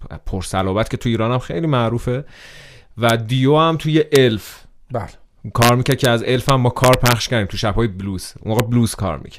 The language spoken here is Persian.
پرسلابت که تو ایران هم خیلی معروفه و دیو هم توی الف بله. کار میکرد که از الف هم ما کار پخش کردیم تو شبهای بلوز اون موقع بلوز کار میکرد